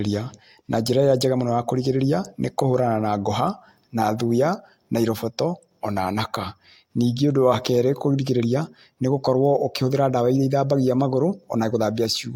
na njĩra ĩrĩa njega mũno ya kũrigĩrĩria nĩ kũharana na ngũha na thuya na iroboto ona naka, ningĩ ũndũ wa kerĩ nĩ kũrigĩrĩria nĩ gũkorwo ũkĩhũthĩra na dawa iria ithambagia magũrũ ona gũthambia ciugũ